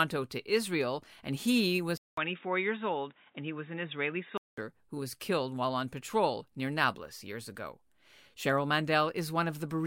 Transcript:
to Israel, and he was 24 years old, and he was an Israeli soldier who was killed while on patrol near Nablus years ago. Cheryl Mandel is one of the